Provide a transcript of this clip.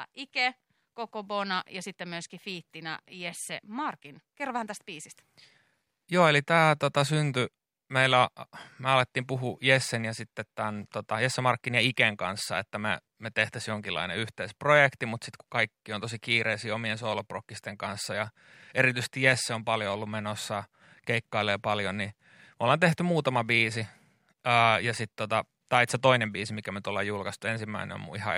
äh, Ike – Koko Bona ja sitten myöskin fiittinä Jesse Markin. Kerro vähän tästä biisistä. Joo, eli tämä tota, syntyi, meillä, me alettiin puhua Jessen ja sitten tämän tota, Jesse Markin ja Iken kanssa, että me, me tehtäisiin jonkinlainen yhteisprojekti, mutta sitten kun kaikki on tosi kiireisiä omien sooloprokkisten kanssa ja erityisesti Jesse on paljon ollut menossa, keikkailee paljon, niin me ollaan tehty muutama biisi ää, ja sitten tota, tai itse toinen biisi, mikä me ollaan julkaistu, ensimmäinen on mun ihan